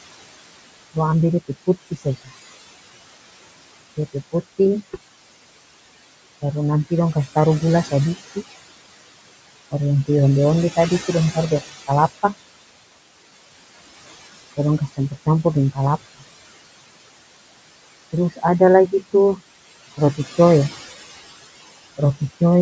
dong ambe dia pe putih saja dia pe putih baru nanti dong kase taruh gula sadiki baru kui onde onde tadi tu dong taruh diatas kalapa kong dong kas campur campur deng kalapa trus ada lagi tu roti coe roti coe